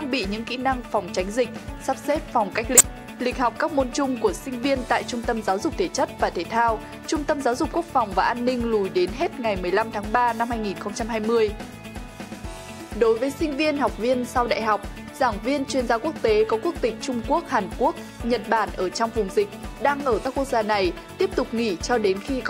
bị những kỹ năng phòng tránh dịch, sắp xếp phòng cách ly. Lịch học các môn chung của sinh viên tại Trung tâm Giáo dục Thể chất và Thể thao, Trung tâm Giáo dục Quốc phòng và An ninh lùi đến hết ngày 15 tháng 3 năm 2020. Đối với sinh viên học viên sau đại học, giảng viên chuyên gia quốc tế có quốc tịch Trung Quốc, Hàn Quốc, Nhật Bản ở trong vùng dịch đang ở các quốc gia này tiếp tục nghỉ cho đến khi có